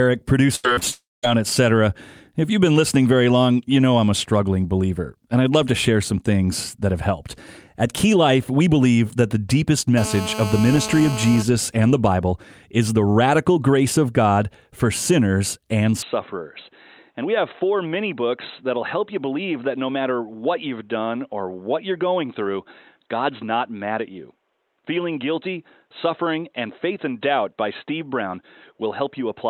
Eric, producer of Brown, etc. If you've been listening very long, you know I'm a struggling believer, and I'd love to share some things that have helped. At Key Life, we believe that the deepest message of the ministry of Jesus and the Bible is the radical grace of God for sinners and sufferers. And we have four mini books that'll help you believe that no matter what you've done or what you're going through, God's not mad at you. Feeling Guilty, Suffering, and Faith and Doubt by Steve Brown will help you apply